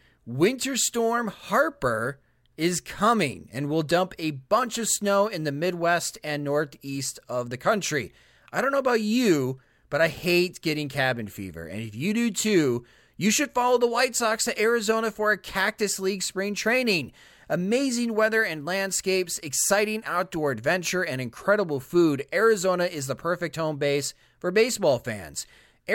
Winter Storm Harper is coming and will dump a bunch of snow in the Midwest and Northeast of the country. I don't know about you, but I hate getting cabin fever. And if you do too, you should follow the White Sox to Arizona for a Cactus League spring training. Amazing weather and landscapes, exciting outdoor adventure, and incredible food, Arizona is the perfect home base for baseball fans.